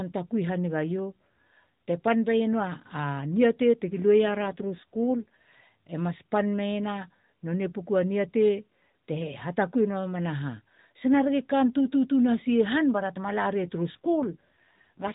takui haniga io. te pan beiena a niatei tigi lu romaneiara turu skul. e mas pan meiena. nonei puku lahas te hatakui e no a mamana ka. sana ragi kantutu tun has i han bara tena lari turu skul ga